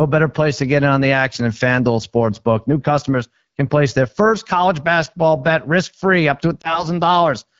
better place to get in on the action than FanDuel Sportsbook. New customers can place their first college basketball bet risk free up to $1,000.